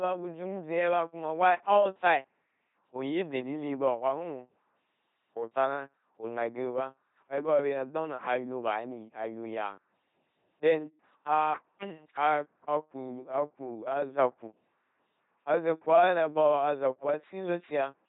ba, bu jun byen̍n ba kuma while antsai, u yi dalili bu wa u hwa hunu u tsana u nage ‘u ba a buwa bye na da yi ayo ba ni, ayo ya, then aku, aka, a za ku, a zaku a i na yi bau, azaku a ci lokoci ‘a,